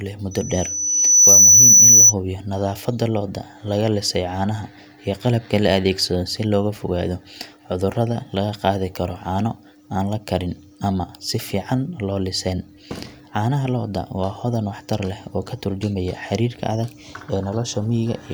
leh muddo dheer. Waa muhiim in la hubiyo nadaafadda lo’da laga lisay caanaha iyo qalabka la adeegsado si looga fogaado cudurada laga qaadi karo caano aan la karin ama aan si fiican loo liseen. Caanaha lo'da waa hodan waxtar leh oo ka tarjumaya xiriirka adag ee nolosha miyiga